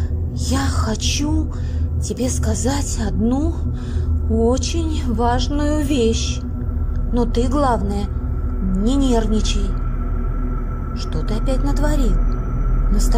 Я хочу тебе сказать одну очень важную вещь. Но ты, главное, не нервничай. Что ты опять натворил?